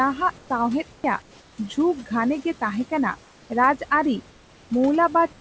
ᱱᱟᱦᱟᱜ ᱥᱟᱣᱦᱮᱫ ᱨᱮᱭᱟᱜ ᱡᱷᱩᱸᱠ ᱜᱷᱟᱱᱮ ᱜᱮ ᱛᱟᱦᱮᱸ ᱠᱟᱱᱟ ᱨᱟᱡᱽᱟᱹᱨᱤ ᱢᱚᱭᱞᱳᱵᱟᱫ